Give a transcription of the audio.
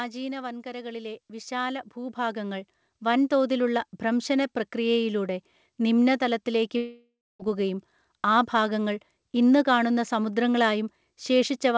പ്രാചീന വൻകരകളിലെ വിശാല ഭൂഭാഗങ്ങൾ വൻ തോതിലുള്ള ഭ്രംശന പ്രക്രിയയിലൂടെ നിമ്നതലത്തിലേക്ക് പൂഴ്ന്നുപോകുകയും ആ ഭാഗങ്ങൾ ഇന്നു കാണുന്ന സമുദ്രങ്ങളായും ശേഷിച്ചവ